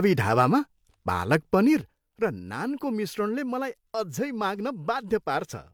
ढाबामा पालक पनीर र नानको मिश्रणले मलाई अझै माग्न बाध्य पार्छ।